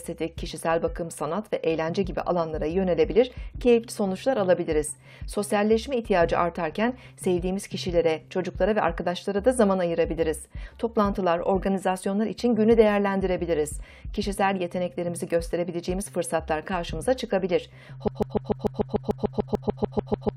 estetik, kişisel bakım, sanat ve eğlence gibi alanlara yönelebilir, keyifli sonuçlar alabiliriz. Sosyalleşme ihtiyacı artarken sevdiğimiz kişilere, çocuklara ve arkadaşlara da zaman ayırabiliriz. Toplantılar, organizasyonlar için günü değerlendirebiliriz. Kişisel yeteneklerimizi gösterebileceğimiz fırsatlar karşımıza çıkabilir.